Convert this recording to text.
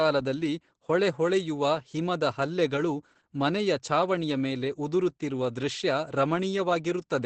ಹೊಳೆಹೊಳೆಯುವ ಹಿಮದ ಹಲ್ಲೆಗಳು ಮನೆಯ ಛಾವಣಿಯ ಮೇಲೆ ಉದುರುತ್ತಿರುವ ದೃಶ್ಯ ರಮಣೀಯವಾಗಿರುತ್ತದೆ.